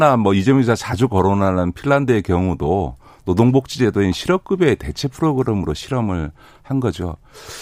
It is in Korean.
뭐 이재명 지사 자주 거론하는 핀란드의 경우도 노동복지제도인 실업급여의 대체 프로그램으로 실험을 한 거죠.